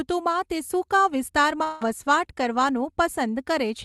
તે સૂકા વિસ્તારમાં વસવાટ કરવાનું પસંદ કરે